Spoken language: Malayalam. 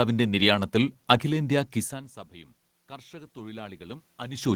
നേതാവിന്റെ നിര്യാണത്തിൽ അഖിലേന്ത്യാ കിസാൻ സഭയും കർഷകത്തൊഴിലാളികളും അനുശോചിച്ചു